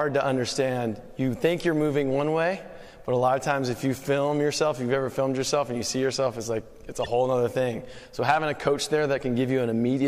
to understand. You think you're moving one way, but a lot of times, if you film yourself, if you've ever filmed yourself and you see yourself, it's like it's a whole other thing. So having a coach there that can give you an immediate